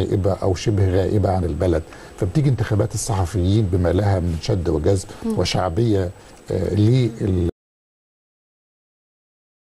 غائبه او شبه غائبه عن البلد فبتيجي انتخابات الصحفيين بما لها من شد وجذب وشعبيه آه، للاسره